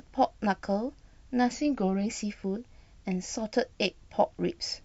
Pork Knuckle Nasi Goreng Seafood and Salted Egg Pork Ribs